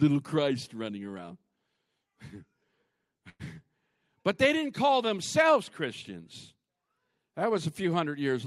little Christs running around. but they didn't call themselves Christians. That was a few hundred years